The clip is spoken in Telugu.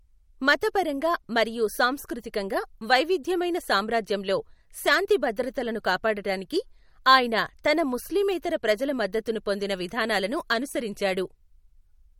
మతపరంగా మరియు సాంస్కృతికంగా వైవిధ్యమైన సామ్రాజ్యంలో శాంతిభద్రతలను కాపాడటానికి, ఆయన తన ముస్లిమేతర ప్రజల మద్దతును పొందిన విధానాలను అనుసరించాడు.